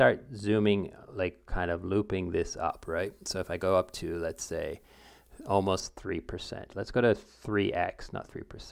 start zooming, like kind of looping this up, right? So if I go up to let's say almost three percent, let's go to three x, not three percent,